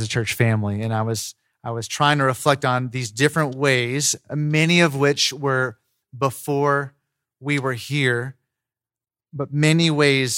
a church family. And I was I was trying to reflect on these different ways, many of which were before we were here, but many ways